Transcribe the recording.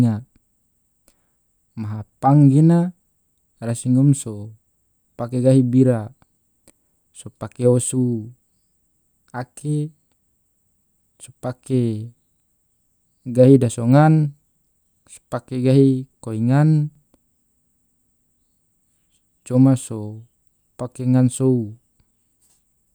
ringa, maha pang angena rasi ngom so pake gahi bira, so pake osu ake, so pake gahi daso ngan, so pake gahi koi ngan, coma so pake ngan sou.